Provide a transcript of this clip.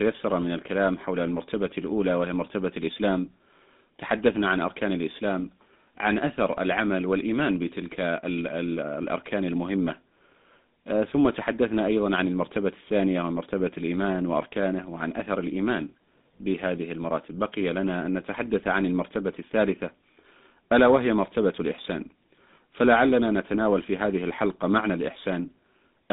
تيسر من الكلام حول المرتبة الأولى وهي مرتبة الإسلام تحدثنا عن أركان الإسلام عن أثر العمل والإيمان بتلك الـ الـ الأركان المهمة آه، ثم تحدثنا أيضا عن المرتبة الثانية ومرتبة الإيمان وأركانه وعن أثر الإيمان بهذه المراتب بقي لنا أن نتحدث عن المرتبة الثالثة ألا وهي مرتبة الإحسان فلعلنا نتناول في هذه الحلقة معنى الإحسان